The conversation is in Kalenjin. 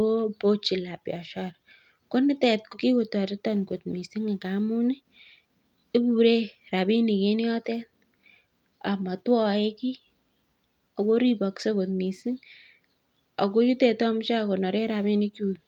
bochi la biashara ko nitet ko kikotareton kot missing ngamun ih ibure rabinik en yoto amatuae ki Ako ribakse kot missing ako yutet amuche akonoren rabinik